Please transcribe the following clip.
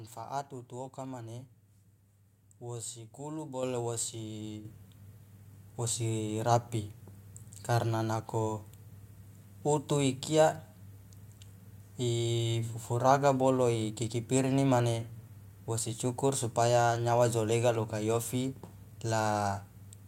manfaat wutu oka mane wosi kulu bolo wosi wosi rapi karna nako utu ikia fufuraga bolo ikikipirini mane wosi cukur supaya nyawa jo lega lo kai ofi la